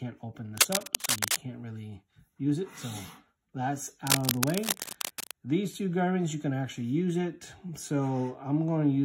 can't open this up, so you can't really use it. So that's out of the way. These two Garmin's, you can actually use it. So I'm going to use